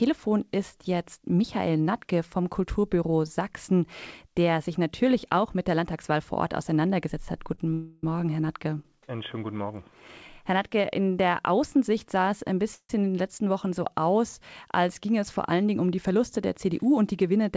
Telefon ist jetzt Michael Natke vom Kulturbüro Sachsen, der sich natürlich auch mit der Landtagswahl vor Ort auseinandergesetzt hat. Guten Morgen, Herr Natke. Einen schönen guten Morgen. Herr Natke, in der Außensicht sah es ein bisschen in den letzten Wochen so aus, als ginge es vor allen Dingen um die Verluste der CDU und die Gewinne